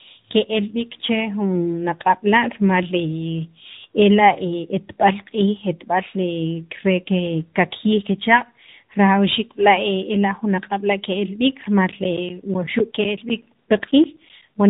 ke'el b'iik che jun aq'ab' la' rimal ela' etb'al q'iij, etb'al re kakjiyij qechaq' rajawxiik b'la' ela' jun aq'ab' la' ke'al b'iik rimal waxu' ke'al b'iik paq'iij wani'